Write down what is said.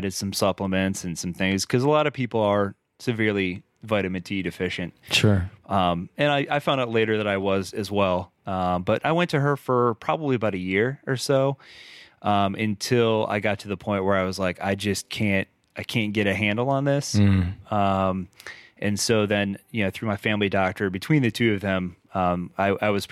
some supplements and some things because a lot of people are severely vitamin D deficient. Sure. Um, and I, I, found out later that I was as well. Um, but I went to her for probably about a year or so um, until I got to the point where I was like, I just can't, I can't get a handle on this. Mm. and so then, you know, through my family doctor, between the two of them, um, I, I, was